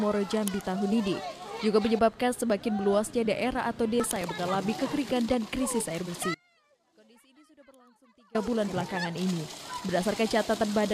Moro Jambi tahun ini, juga menyebabkan semakin meluasnya daerah atau desa yang mengalami kekeringan dan krisis air bersih. tiga bulan belakangan ini. Berdasarkan catatan Badan